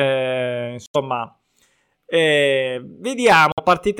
eh, insomma eh, vediamo partita